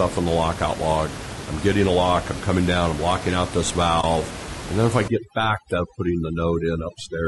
stuff in the lockout log. I'm getting a lock, I'm coming down, I'm locking out this valve. And then if I get back to putting the node in upstairs